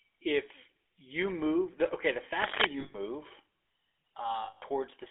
if you move, the, okay, the faster you move um, towards the